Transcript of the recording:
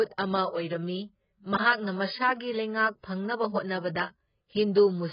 ꯑꯃ ꯑꯣꯏꯔꯝꯃꯤ, ꯃꯍꯥꯛꯅ ꯃꯁꯥꯒꯤ ꯂꯩꯉꯥꯛ ꯐꯪꯅꯕ ꯍꯣꯠꯅꯕꯗ ꯍꯤꯟꯗꯨ